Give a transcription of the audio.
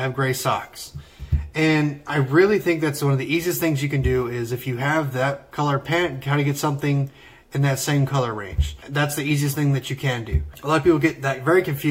have gray socks. And I really think that's one of the easiest things you can do is if you have that color pant, kind of get something in that same color range. That's the easiest thing that you can do. A lot of people get that very confused,